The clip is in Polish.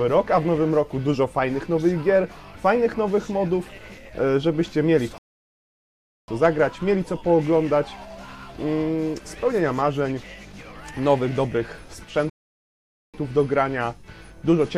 rok, a w nowym roku dużo fajnych nowych gier, fajnych nowych modów, e, żebyście mieli w co zagrać, mieli co pooglądać, mm, spełnienia marzeń, nowych, dobrych sprzętów do grania, Dużo